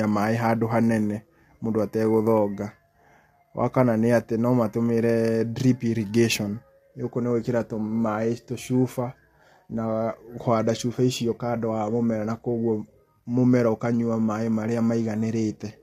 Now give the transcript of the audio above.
maĩ handũ hanene mũndũ ategũthonga. Wakana nĩ atĩ no matũmĩre drip irrigation, gũkũ nĩ gwĩkĩra maĩ tũcuba na kũhanda cuba icio kando wa mũmera na kwoguo mũmera ũkanyua maĩ marĩa maiganĩrĩte.